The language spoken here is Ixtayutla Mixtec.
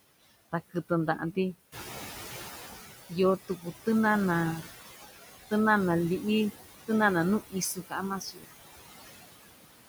ta kɨtɨ ndaꞌa‑ndi, iyo tuku tɨnana tɨnana liꞌi tɨnana nuu isu kaꞌan maa‑chi ya